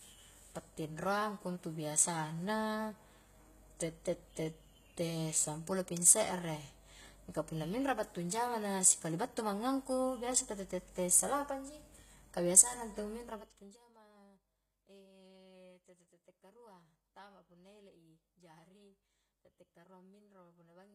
pattinroangku intu biasanna, tette-tette sampulo pi anse're mingka punna minroa battu anjama na sikali battu mangngang ku biasa tette-tette salapangji, kabiasana intu minro battu anjama tette-tette kara antama punna ele i, jari tette karua minroma punna bangngi